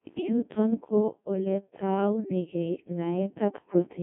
yuton ko oletaunengei ngaet ab proteins